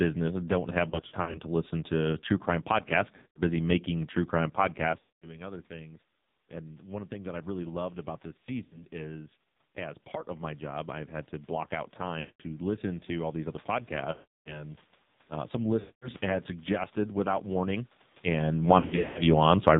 business don't have much time to listen to true crime podcasts because busy making true crime podcasts doing other things. And one thing that I've really loved about this season is as part of my job, I've had to block out time to listen to all these other podcasts. And uh, some listeners had suggested without warning and wanted me to have you on. So I